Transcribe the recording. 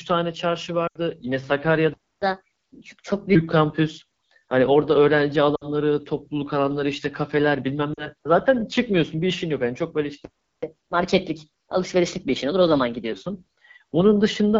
tane çarşı vardı. Yine Sakarya'da çok, çok büyük kampüs. Hani orada öğrenci alanları, topluluk alanları, işte kafeler, bilmem neler. Zaten çıkmıyorsun, bir işin yok. Yani çok böyle işte marketlik, alışverişlik bir işin olur. O zaman gidiyorsun. Onun dışında